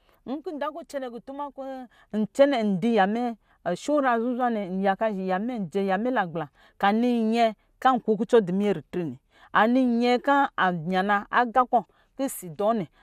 idankɔ ɔcɛnɛ kutuma kɔ inyaka yamɛ shɔra zuzwa nɛ njɛ yamɛ naqbla ka ni nyɛ ka kukucɔ di minyɛ ritre nɛ ani yɛ ka anya na nqakɔ kɔ si dɔɔ nɛ